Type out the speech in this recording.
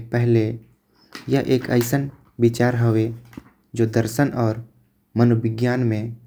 पहले एक अइसन विचार हवे। जो दर्शन अउ मनोविज्ञान में